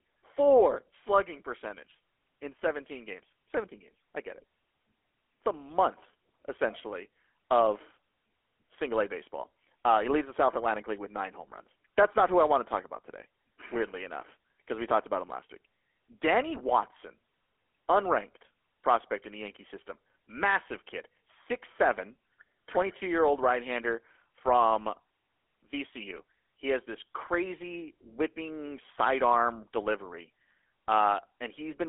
64 slugging percentage in 17 games. 17 games. I get it. It's a month essentially of single A baseball. Uh, he leads the South Atlantic League with nine home runs. That's not who I want to talk about today, weirdly enough, because we talked about him last week. Danny Watson, unranked prospect in the Yankee system, massive kid, 6'7, 22 year old right hander from VCU. He has this crazy whipping sidearm delivery. Uh, and he's been